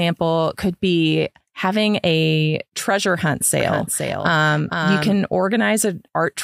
example could be having a treasure hunt sale. Um, you can organize an art